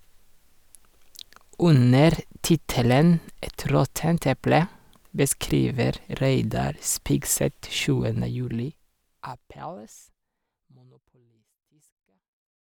Under tittelen «Et råttent eple» beskriver Reidar Spigseth 7. juli Apples monopolistiske